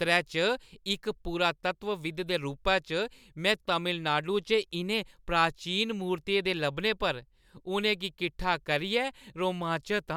च इक पुरातत्वविद दे रूपै च, में तमिलनाडु च इʼनें प्राचीन मूर्तियें दे लब्भने पर उʼनें गी कट्ठा करियै रोमांचत